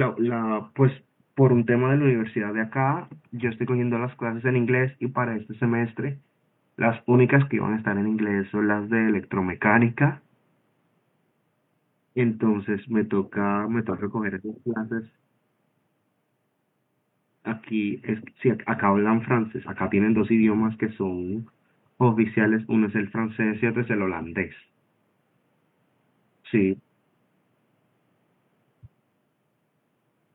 la, la, pues por un tema de la universidad de acá, yo estoy cogiendo las clases en inglés y para este semestre las únicas que iban a estar en inglés son las de electromecánica, entonces me toca, me toca coger esas clases Aquí, es, sí, ac- acá hablan francés, acá tienen dos idiomas que son oficiales, uno es el francés y otro es el holandés. Sí,